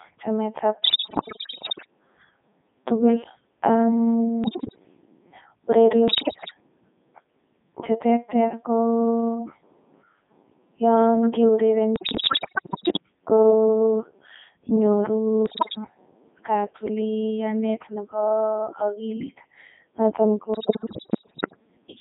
chametapgei nebo bor tugul? um ureriosiek cheterter ko yon keureren chito ko inyoru katulianet nebo akilit noton ko